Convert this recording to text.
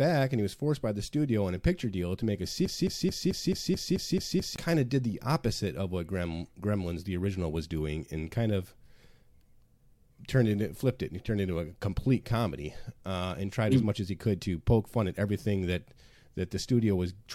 back and he was forced by the studio on a picture deal to make a sequel, kind of did the opposite of what Grem- Gremlins the original was doing and kind of turned it flipped it and he turned it into a complete comedy uh, and tried as mm. much as he could to poke fun at everything that that the studio was